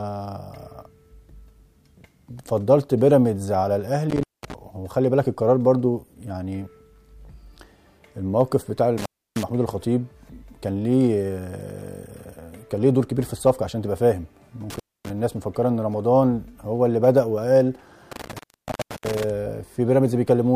فضلت بيراميدز على الاهلي وخلي بالك القرار برضو يعني الموقف بتاع محمود الخطيب كان ليه كان ليه دور كبير في الصفقه عشان تبقى فاهم الناس مفكره ان رمضان هو اللي بدا وقال آه، في بيراميدز بيكلموني